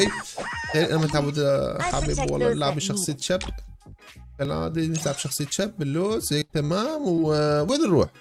واي انا متعود آه، حبيب والله نلعب بشخصيه شاب كالعاده نلعب شخصيه شاب باللوز هيك تمام آه، وين نروح؟